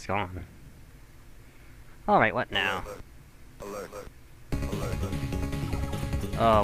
gone. Alright, what now? Oh,